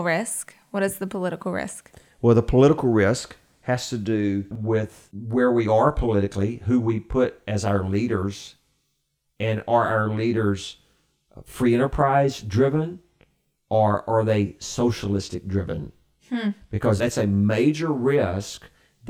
risk. What is the political risk? Well, the political risk has to do with where we are politically, who we put as our leaders, and are our leaders free enterprise driven or are they socialistic driven? Hmm. Because that's a major risk